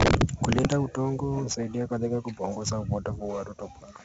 Kulinda udongo husaidia katika kupunguza upotevu wa rutuba.